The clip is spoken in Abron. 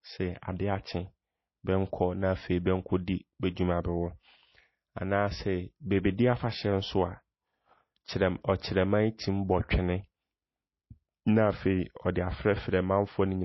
sɛ adeakye bɛnkɔ ne afei bɛnkɔdi bɛdwuma bɛwɔ. Anaasɛ bɛɛbɛdi afahyɛ nso a kyerɛm ɔkyerɛma yi tim bɔ twene na afei ɔde afrɛfrɛ mamfoɔ no